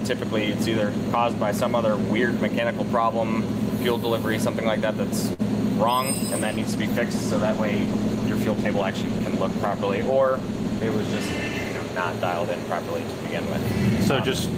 typically it's either caused by some other weird mechanical problem, fuel delivery, something like that that's wrong, and that needs to be fixed so that way your fuel table actually can look properly, or it was just you know, not dialed in properly to begin with. So um, just